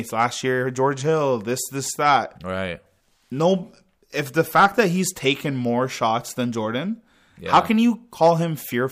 Last year, George Hill, this this that. Right. No, if the fact that he's taken more shots than Jordan, yeah. how can you call him fearful?